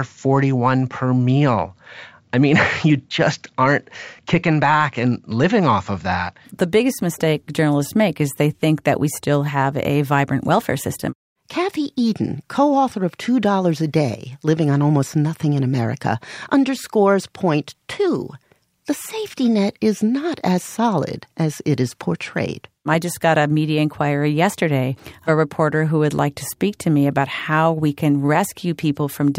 $1.41 per meal. I mean, you just aren't kicking back and living off of that. The biggest mistake journalists make is they think that we still have a vibrant welfare system. Kathy Edin, co author of $2 a Day Living on Almost Nothing in America, underscores point two the safety net is not as solid as it is portrayed. I just got a media inquiry yesterday, a reporter who would like to speak to me about how we can rescue people from